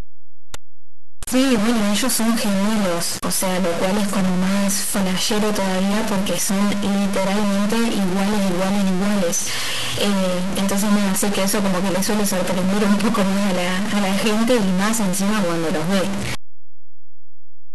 Sí, bueno, ellos son gemelos, o sea, lo cual es como más flashero todavía porque son literalmente iguales, iguales, iguales. Eh, entonces nada, sé que eso como que le suele sorprender un poco más a la, a la gente y más encima cuando los ve.